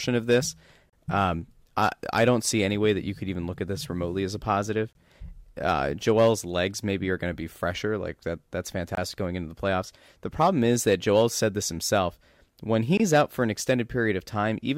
of this, um, I I don't see any way that you could even look at this remotely as a positive. Uh, Joel's legs maybe are going to be fresher. Like that, that's fantastic going into the playoffs. The problem is that Joel said this himself. When he's out for an extended period of time, even